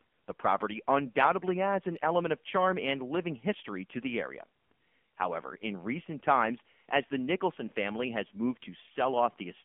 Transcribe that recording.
the property undoubtedly adds an element of charm and living history to the area. However, in recent times, as the Nicholson family has moved to sell off the